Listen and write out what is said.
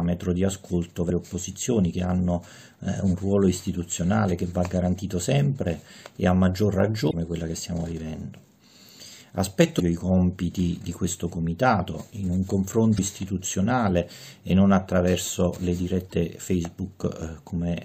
parametro di ascolto le opposizioni che hanno eh, un ruolo istituzionale che va garantito sempre e a maggior ragione come quella che stiamo vivendo aspetto i compiti di questo comitato in un confronto istituzionale e non attraverso le dirette Facebook eh, come